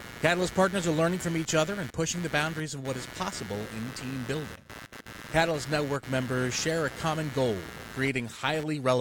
Catalyst partners are learning from each other and pushing the boundaries of what is possible in team building. Catalyst Network members share a common goal of creating highly